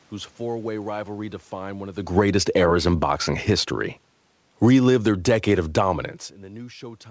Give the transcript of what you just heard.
whose four way rivalry defined one of the greatest eras in boxing history. Relive their decade of dominance in the new Showtime